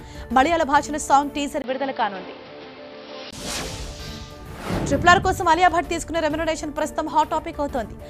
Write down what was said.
మలయాళ భాషల song teaser విడుదల కానుంది ట్రిపుల్ కోసం అలియా భట్ తీసుకున్న రెమ్యునరేషన్ ప్రస్తుతం హాట్ టాపిక్ అవుతోంది